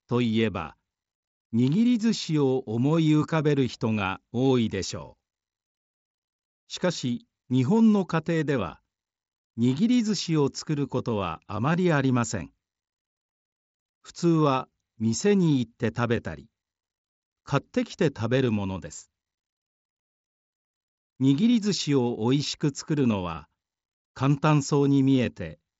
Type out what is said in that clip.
といえば握り寿司を思い浮かべる人が多いでしょう。しかし日本の家庭では握り寿司を作ることはあまりありません。普通は店に行って食べたり買ってきて食べるものです。握り寿司をおいしく作るのは簡単そうに見えて